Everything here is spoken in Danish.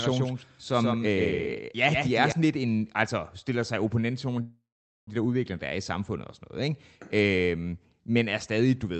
generations, som, øh, ja, de er sådan lidt en, altså stiller sig opponent til nogle af de der udviklere, der er i samfundet og sådan noget, ikke? Øh, men er stadig, du ved,